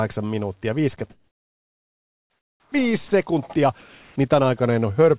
minuuttia, 50 5 sekuntia, niin tämän aikana en ole